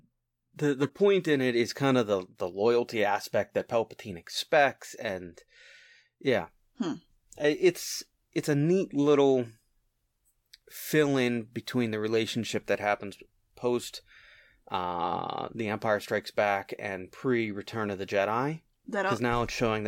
the the point in it is kind of the the loyalty aspect that Palpatine expects, and yeah, hmm. it's it's a neat little fill in between the relationship that happens post uh, the Empire Strikes Back and pre Return of the Jedi. Because now it's showing